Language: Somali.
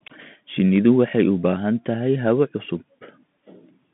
Shinnidu waxay u baahan tahay hawo cusub.